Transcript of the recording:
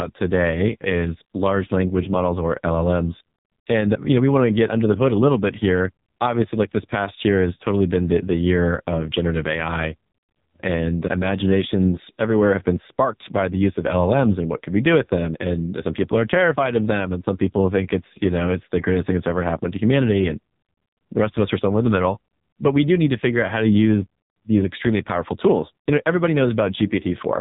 today is large language models or LLMs. And, you know, we want to get under the hood a little bit here. Obviously, like this past year has totally been the, the year of generative AI and imaginations everywhere have been sparked by the use of LLMs and what can we do with them. And some people are terrified of them and some people think it's, you know, it's the greatest thing that's ever happened to humanity. And the rest of us are somewhere in the middle. But we do need to figure out how to use these extremely powerful tools. You know, everybody knows about GPT-4,